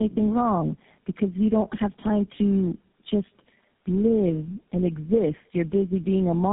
anything wrong, because you don't have time to just live and exist. You're busy being a